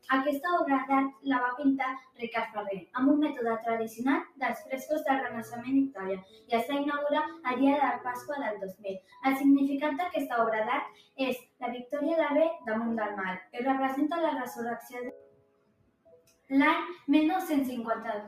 Aquesta obra d'art la va pintar Ricard Ferrer amb un mètode tradicional dels frescos del Renaixement Itàlia i es va inaugurar el dia de Pasqua del 2000. El significat d'aquesta obra d'art és la victòria de bé damunt del mal i representa la resurrecció de... L'any 1954,